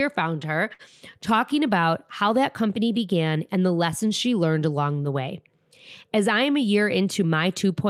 FoundHer talking about how that company began and the lessons she learned along the way. As I am a year into my 2.0,